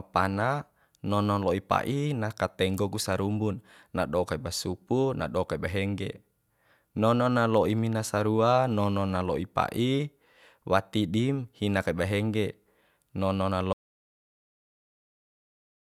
pana nonon lo'i pa'i na ka tenggo ku sarumbun na do kaiba supu na do kaiba hengge nono na lo'i mina sarua nono na lo'i pa'i wati dim hina kaiba hengge nono na lo'i